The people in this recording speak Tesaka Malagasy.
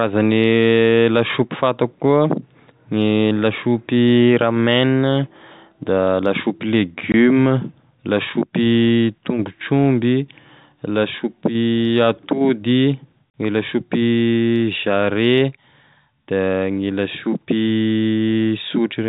Karazane lasopy fantako koa gne lasopy ramen, da lasopy legioma, lasopy tongotr'omby, lasopy atody, gne lasopy jarret da gne lasopy sotry